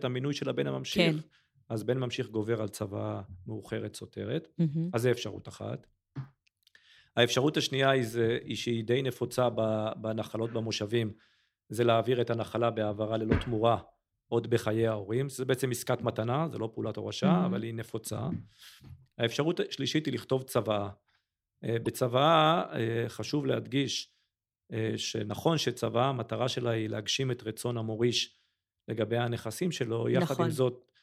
המינוי של הבן הממשיך, כן. אז בן ממשיך גובר על צוואה מאוחרת סותרת, mm-hmm. אז זו אפשרות אחת. האפשרות השנייה היא, זה, היא שהיא די נפוצה בנחלות במושבים, זה להעביר את הנחלה בהעברה ללא תמורה עוד בחיי ההורים, זה בעצם עסקת מתנה, זה לא פעולת הורשה, mm-hmm. אבל היא נפוצה. האפשרות השלישית היא לכתוב צוואה. אה, בצוואה אה, חשוב להדגיש אה, שנכון שצוואה, המטרה שלה היא להגשים את רצון המוריש לגבי הנכסים שלו, יחד נכון. עם זאת,